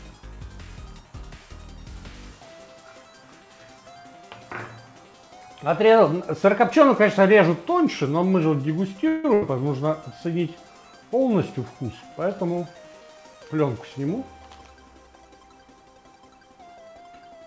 Отрезал. Сырокопченую, конечно, режут тоньше, но мы же вот дегустируем, нужно оценить полностью вкус. Поэтому пленку сниму.